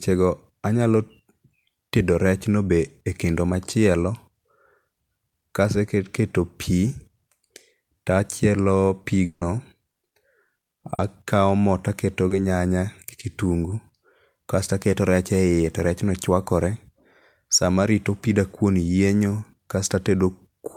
go anyalo tedo rechno be ekendo machielo. Kaseketo pi to achielo pigno. Akawo mo taketo gi nyanya gi kitunguu kasto aketo rech eiye to rechno chuakore. Sama arito pi dakuon yienyo kasto atedo